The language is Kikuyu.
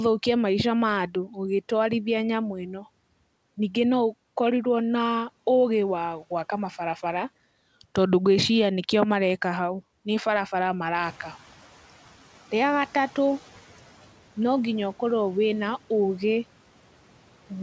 gũthũkia maica mandũ ũgĩtwarithia nyamũ ĩno. Ningĩ no ũkorirwo na ũgĩ wa gwaka mabarabara, tondũ ngwĩciria nĩkĩo mareka hau, nĩ barabara maraka. Rĩa gatatũ, no nginya ũkorwo wĩna ũgĩ